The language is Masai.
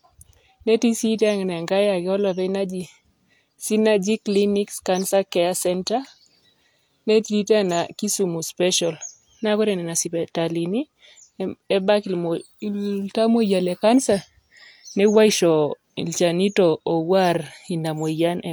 netii sii enkae ake olopeny synagic clinic cancer care center netii tena Kisumu special naa ore nena sipitalini ebak iltoyia le kansa nepuo aisho ilchanito leina moyian